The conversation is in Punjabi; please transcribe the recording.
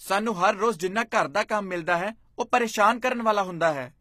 ਸਾਨੂੰ ਹਰ ਰੋਜ਼ ਜਿੰਨਾ ਘਰ ਦਾ ਕੰਮ ਮਿਲਦਾ ਹੈ, ਉਹ ਪਰੇਸ਼ਾਨ ਕਰਨ ਵਾਲਾ ਹੁੰਦਾ ਹੈ।